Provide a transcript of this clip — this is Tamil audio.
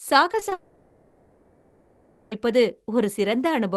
சாகசப் வைப்பது ஒரு சிறந்த